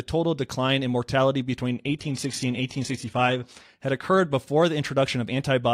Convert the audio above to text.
total decline in mortality between 1860 and 1865 had occurred before the introduction of antibiotics